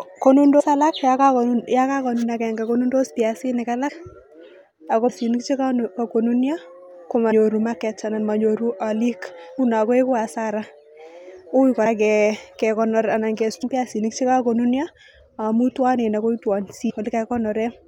yokakonun yakakonun agenge ko nundos piasinik alak ako piasinik chekakonunio komonyor market anan monyoru olik nguno koiku hasara ui koraa kekonori anan kestoren piasinik chekokonunio amun twonen ako itwonsii ole kakikonoren.